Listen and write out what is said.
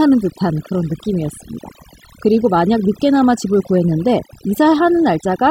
듯한 그런 느낌이었습니다. 그리고 만약 늦게나마 집을 구했는데 이사하는 날짜가